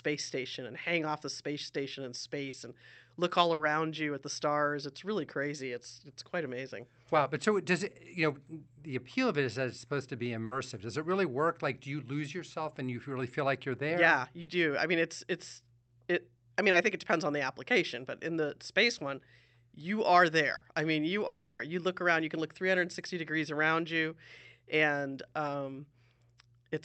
Space Station and hang off the space station in space and look all around you at the stars. It's really crazy. It's it's quite amazing. Wow! But so does it? You know, the appeal of it is that it's supposed to be immersive. Does it really work? Like, do you lose yourself and you really feel like you're there? Yeah, you do. I mean, it's it's it. I mean, I think it depends on the application, but in the space one, you are there. I mean, you You look around. You can look 360 degrees around you, and um, it's